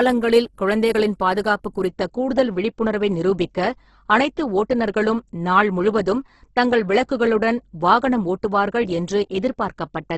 காலங்களில், குழந்தைகளின் பாதுகாப்பு குறித்த கூடுதல் விழிப்புணர்வை நிரூபிக்க அனைத்து ஓட்டுநர்களும் நாள் முழுவதும் தங்கள் விளக்குகளுடன் வாகனம் ஓட்டுவார்கள் என்று எதிர்பார்க்கப்பட்டது.